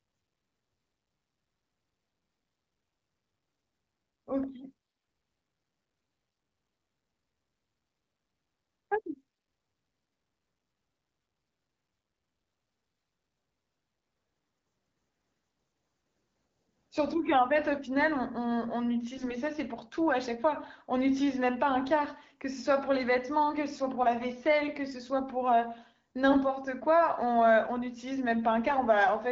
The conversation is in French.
Ok. Surtout qu'en fait, au final, on, on- on utilise, mais ça c'est pour tout à chaque fois, on n'utilise même pas un quart, que ce soit pour les vêtements, que ce soit pour la vaisselle, que ce soit pour euh, n'importe quoi, on euh, on n'utilise même pas un quart, on va en